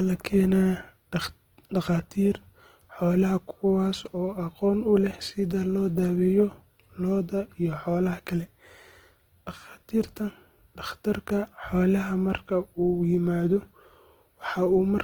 la keenaa dhakhaatiirta xoolaha kuwaas oo aqoon u leh sida loo daweeyo lo’da iyo xoolaha kale. Dhakhtarka xoolaha marka uu yimaado, waxa uu